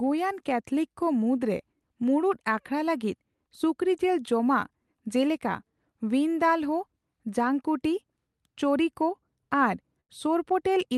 ᱜᱳᱭᱟᱱ ᱠᱮᱛᱷᱞᱤᱠ ᱠᱚ ᱢᱩᱫᱽᱨᱮ ᱢᱩᱲᱩᱫ ᱟᱠᱷᱲᱟ ᱞᱟᱹᱜᱤᱫ ᱥᱩᱠᱨᱤ ᱡᱮᱹᱞ ᱡᱚᱢᱟᱜ ᱡᱮ ᱞᱮᱠᱟ ᱵᱷᱤᱱᱫᱟᱞᱦᱳ, ᱡᱟᱠᱩᱴᱤ, ᱪᱳᱨᱤᱠᱳ ᱟᱨ ᱥᱳᱨᱯᱳᱴᱮᱞ